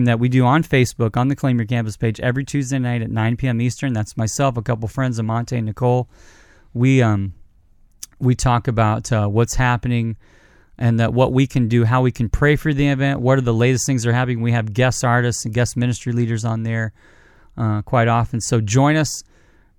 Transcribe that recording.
that we do on Facebook on the Claim Your Campus page every Tuesday night at 9 p.m. Eastern. That's myself, a couple friends, Amante and Nicole we um, we talk about uh, what's happening and that what we can do, how we can pray for the event, what are the latest things that are happening. We have guest artists and guest ministry leaders on there uh, quite often. So join us